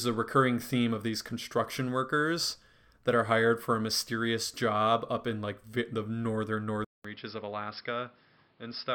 a recurring theme of these construction workers that are hired for a mysterious job up in like vi- the northern northern reaches of Alaska and